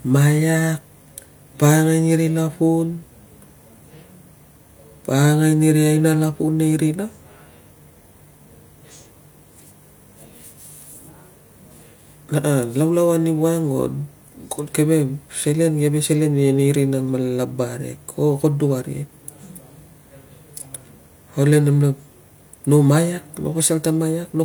Maiak, pakangai ni ri lapun, pakangai ni ri aina lapun nei rina. Laulauan i wuak ang ko, kun keve selen, keve selen enei rina vala laba arikek, ko, ko duk arikek. Au le no maiak, no pasal ta maiak no